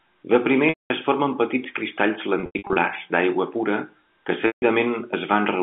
De primer es formen petits cristalls lenticulars d'aigua pura, que seguidament es van